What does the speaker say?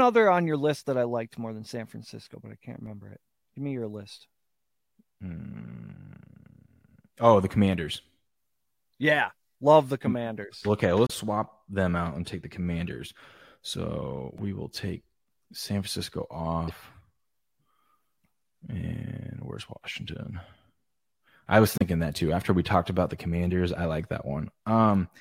other on your list that I liked more than San Francisco, but I can't remember it. Give me your list. Mm. Oh, the Commanders. Yeah, love the hmm. Commanders. Okay, let's swap them out and take the Commanders. So, we will take San Francisco off. And where's Washington? I was thinking that too. After we talked about the Commanders, I like that one. Um,